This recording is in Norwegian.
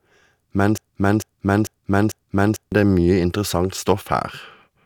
Men det mye interessant stoff her.